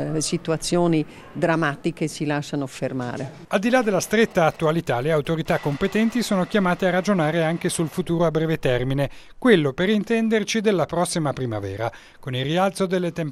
eh, situazioni drammatiche si lasciano fermare. Al di là della stretta attualità, le autorità competenti sono chiamate a ragionare anche sul futuro a breve termine, quello per intenderci della prossima primavera. Con il rialzo delle